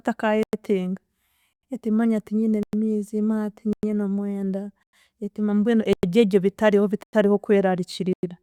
atakaayetenga ati manya tiinyine miizi, manya tiinyine omwenda, ati mbwenu eryeryo bitariho, bitariho kweraarikirira,